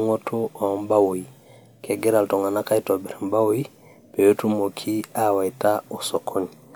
endung'oto oombaoi kegira iltung'anak aitobirr imbaoi peetumoki aawaita osokoni